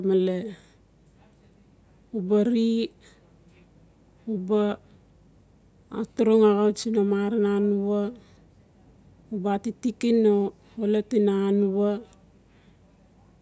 male uba ri ubo aturing axau tsi no mara nanua uba atitiki no xolot ina anua